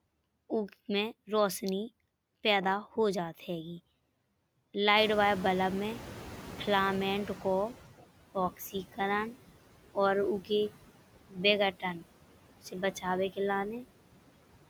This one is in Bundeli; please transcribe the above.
उम रोशनी पैदा हो जात हींगे। लाइट वाले बल्ब में फिलामेंट को ऑक्सीकरण और उके विघटन से बचावे के लाने।